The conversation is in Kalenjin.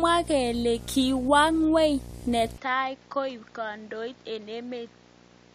kele kikwei kwony netai koek kandoin eng emet.